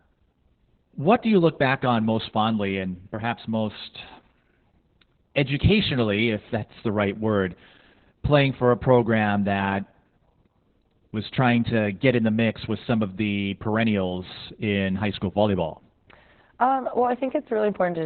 what do you look back on most fondly and perhaps most educationally, if that's the right word, playing for a program that was trying to get in the mix with some of the perennials in high school volleyball? Um, well, I think it's really important to